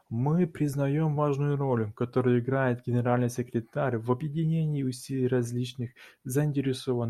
Мы признаем важную роль, которую играет Генеральный секретарь в объединении усилий различных заинтересованных